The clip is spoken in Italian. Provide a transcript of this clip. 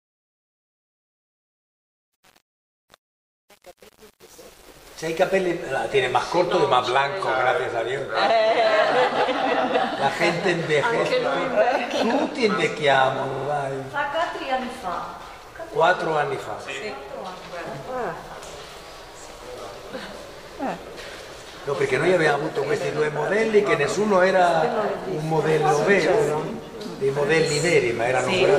Sì, sì. Adesso non... C'è i capelli più corti. C'è i capelli, la tiene más corto no, que más blanco, gracias a Dios. Eh. La gente invecchia. Tutti invecchiamo, dai. Fa quattro anni fa. Quattro anni fa. Sì. Quattro anni fa. No, perché noi abbiamo avuto questi due modelli che nessuno era un modello vero, no? dei modelli veri, ma erano sì,